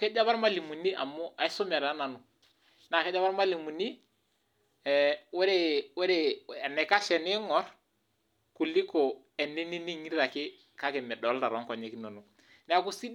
kejo apa irmwalimuni ,amu aisume taa nanu naa kejo apa irmwalimuni, eeh wore wore , enaikash teeningorr kuliko eneningito ake kake midolita toongonyek inonok . Niaku isidai